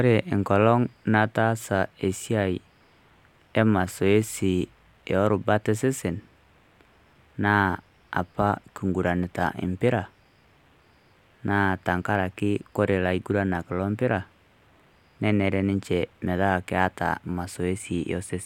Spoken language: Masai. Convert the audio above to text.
Kore enkolong nataasa esiai e mosoesi e rubaat e sesen, naa apa king'uranita empira. Naa tang'araki kore laing'uranak lo mpira nenere ninche meeta keeta masoesi e